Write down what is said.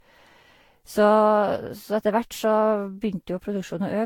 så Så etter hvert så begynte jo produksjonen å øke.